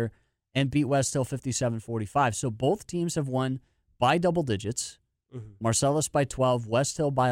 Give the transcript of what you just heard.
and beat West Hill 57 45. So both teams have won by double digits. Mm-hmm. Marcellus by 12, West Hill by